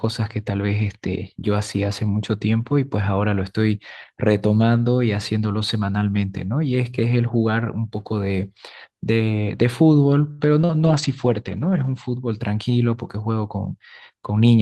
cosas que tal vez este, yo hacía hace mucho tiempo y pues ahora lo estoy retomando y haciéndolo semanalmente, ¿no? Y es que es el jugar un poco de, de, de fútbol, pero no, no así fuerte, ¿no? Es un fútbol tranquilo porque juego con, con niños,